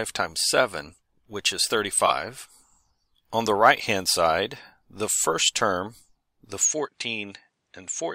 times 7, which is 35. On the right-hand side, the first term, the 14 and